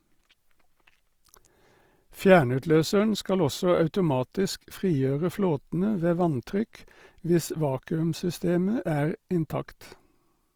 Fjernutløseren skal også automatisk frigjøre flåtene ved vanntrykk hvis vakuum-systemet er intakt.